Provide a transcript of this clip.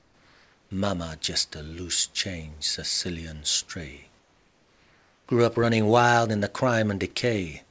Mama, just a loose change Sicilian stray. Grew up running wild in the crime and decay.